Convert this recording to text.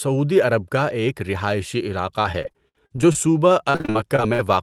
سعودی عرب کا ایک رہائشی علاقہ ہے جو صوبہ المکہ میں واقع